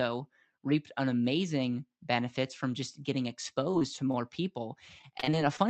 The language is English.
reaped an amazing benefits from just getting exposed to more people. And then a funny